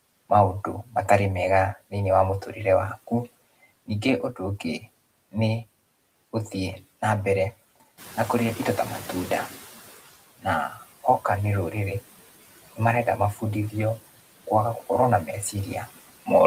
maũndũ matarĩ mega thĩiniĩ wa mũtũrĩre waku. Ningĩ ũndũ ũngĩ nĩ gũthiĩ nambere na kũrĩa indo ta matunda. Na hoka nĩ rũrĩrĩ, nĩmarenda mabundithio, kwaga gũkorwo na meciria moru.